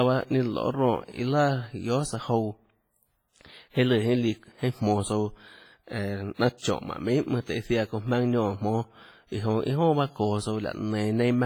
bahâ ninâ loê ronè iâ laà guiohà søã jouã jeinhâ lùã jeinhâ jeinhâ jmonå tsouã eeå chónhå jmánhå minhà mønâ tøhê ziaã çounã jmaønâ niónã jmónâ iã jonã iâ jonà bahâ jmonå tsouã láhå nenå nienâ